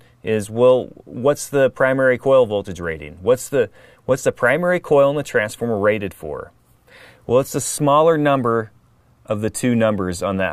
is, well, what's the primary coil voltage rating? What's the, what's the primary coil in the transformer rated for? Well, it's the smaller number of the two numbers on that